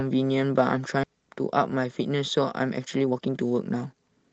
convenient but I'm trying to up my fitness so I'm actually walking to work now